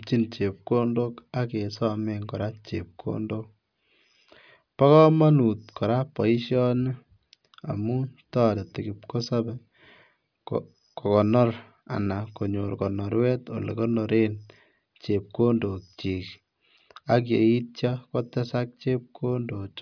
chepkondok ak kesomen koraa chepkondok boo komonut koraa boisioni amu toreti kipkosopee kokonor anan konyor konoruet ole konoren chepkondokyi ak yeitio kotesak chepkondochoton